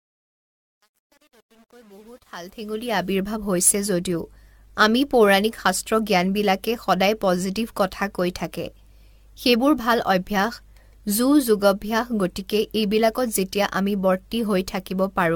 ভাল, আজিকালি নতুনকৈ বহু ঠাল ঠেঙুলি আৱিৰ্ভাৱ হৈছে যদিও আমি পৌৰাণিক শাস্ত্ৰ জ্ঞানবিলাকে সদায় পজিটিভ কথা কৈ থাকে সেইবোৰ ভাল অভ্যাস যো যোগভ্যাস গতিকে এইবিলাকত যেতিয়া আমি বৰ্তি হৈ থাকিব পাৰোঁ